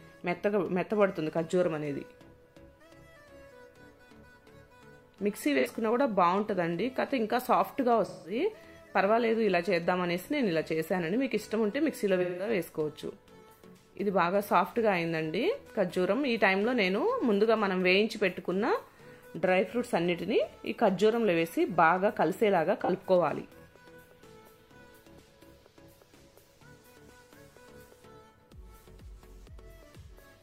మెత్తగా మెత్తబడుతుంది ఖర్జూరం అనేది మిక్సీ వేసుకున్నా కూడా బాగుంటుందండి కాకపోతే ఇంకా సాఫ్ట్గా పర్వాలేదు ఇలా చేద్దామనేసి నేను ఇలా చేశానండి మీకు ఇష్టం ఉంటే మిక్సీలో వేసుకోవచ్చు ఇది బాగా సాఫ్ట్గా అయిందండి ఖర్జూరం ఈ టైంలో నేను ముందుగా మనం వేయించి పెట్టుకున్న డ్రై ఫ్రూట్స్ అన్నిటినీ ఈ ఖర్జూరంలో వేసి బాగా కలిసేలాగా కలుపుకోవాలి